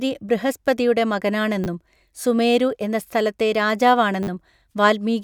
ബൃഹസ്പതിയുടെ മകനാണെന്നും സുമേരു എന്ന സ്ഥലത്തെ രാജാവാണെന്നും വാൽമീകി